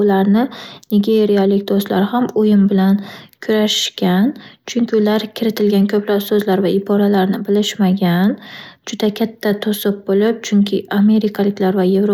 ularni nigeriyalik do’stlari ham o’yin bilan kurashishgan, chunku ular kiritilgan so’zlar va iboralarni bilishmagan. Juda katta to’siq bo'lib, chunki amerikalik va